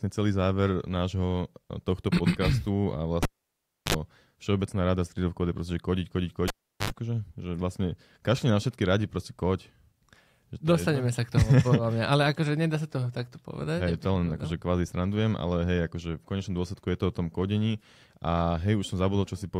celý záver nášho eh, tohto podcastu a vlastne celého Všeobecná rada streetov kód je proste, že kodiť, kodiť, kodiť. Akože, že vlastne kašli na všetky radi, proste koď. Dostaneme sa k tomu, podľa mňa. Ale akože nedá sa to takto povedať. Hej, to len akože kvázi srandujem, ale hej, akože v konečnom dôsledku je to o tom kodení. A hej, už som zabudol, čo si